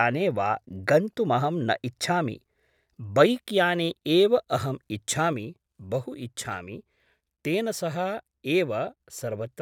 याने वा गन्तुमहं न इच्छामि बैक् याने एव अहं इच्छामि बहु इच्छामि तेन सह एव सर्वत्रापि